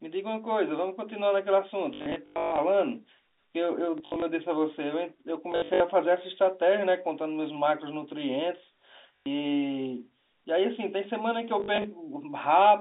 me diga uma coisa, vamos continuar naquele assunto que a gente tava falando. que Eu, eu, como eu disse a você, eu, en- eu comecei a fazer essa estratégia, né, contando meus macronutrientes e e aí assim, tem semana que eu perco rápido